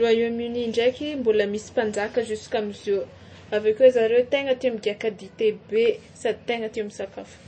Royaume-Uni ndraiky mbôla misy mpanjaka juska am'ziô, avy akeo zareo tegna tia migiàka dite be sady tegna tia misakafo